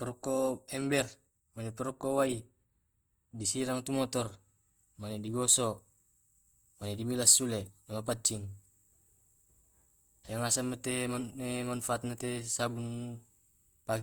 parokko ember mane parokko wai disiram tu motor mane di gosok mane di bilas sule na mapaccing iya ngasan mate mane manfaat na te sabun pake